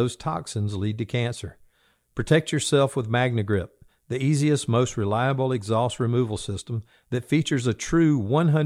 those toxins lead to cancer. Protect yourself with MagneGrip, the easiest, most reliable exhaust removal system that features a true